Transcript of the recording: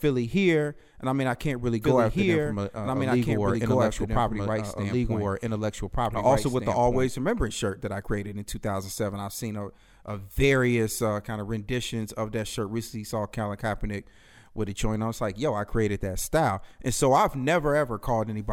Philly here, and I mean, I can't really go after them from a, a legal or intellectual property rights standpoint. Uh, also, with the Always remember shirt that I created in 2007, I've seen a, a various uh, kind of renditions of that shirt. Recently, saw Colin Kaepernick with a joint. I was like, yo, I created that style. And so I've never ever called anybody